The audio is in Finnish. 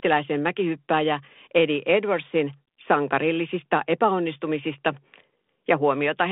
brittiläisen mäkihyppääjä Eddie Edwardsin sankarillisista epäonnistumisista, ja huomiota